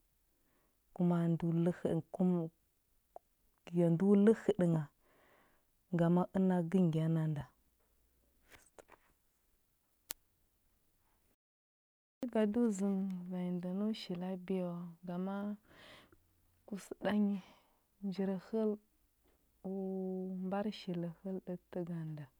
kuma ndo ləhə kum ya ndo ləhəɗə ngha, ngama ŋa gə ngya na nda. Təga do zənə vanyi ndə no shili biya wa, ngama kusɗanyi njir həl o mbar shil həlɗə təga nda.